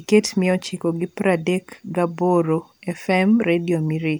iket mia achiko gi praadek gi aboro fm redio mirchi